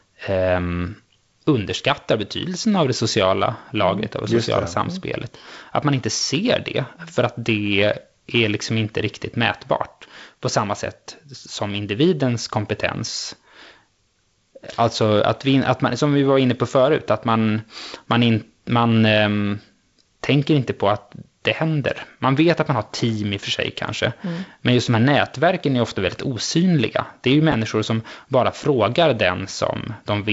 eh, underskattar betydelsen av det sociala lagret, av det sociala det. samspelet. Att man inte ser det, för att det är liksom inte riktigt mätbart. På samma sätt som individens kompetens Alltså att, vi, att man, som vi var inne på förut, att man, man, in, man um, tänker inte på att det händer. Man vet att man har team i och för sig kanske, mm. men just de här nätverken är ofta väldigt osynliga. Det är ju människor som bara frågar den som de